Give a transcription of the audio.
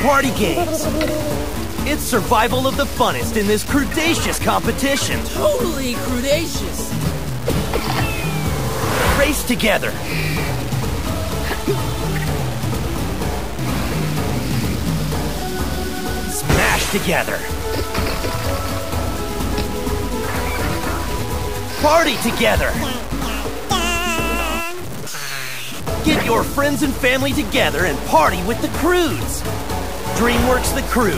party games. it's survival of the funnest in this Crudacious competition. Totally Crudacious. Race together. Smash together. party together. Get your friends and family together and party with the Croods. DreamWorks The Croods